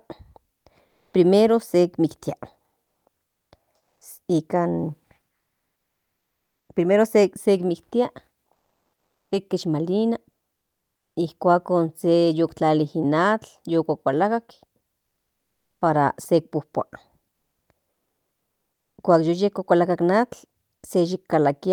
nikan primero se miktia nikan se kishmalina ikuakon se yiuktlali in atl yiu cuakalakatl para se pojpua kuak yiu kuakalakatl in atl se yickalakia